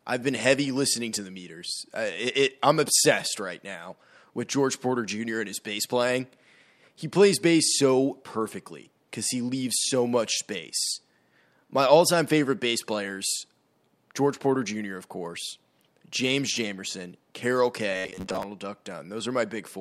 I've been heavy listening to the meters. Uh, it, it, I'm obsessed right now with George Porter Jr. and his bass playing. He plays bass so perfectly because he leaves so much space. My all time favorite bass players George Porter Jr., of course, James Jamerson, Carol Kaye, and Donald Duck Dunn. Those are my big